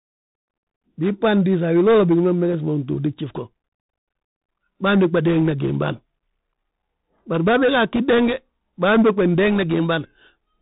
Bii bândiisi a wiloolo, bigi ma mmeges bo gtuugdi gjif go; Bân bogba deeŋna giimbâan, bari bàa beg ga deeŋ de, bâan bogba ndeeŋna gimbâan,